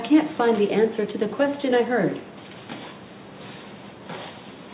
can't find the answer to the question I heard.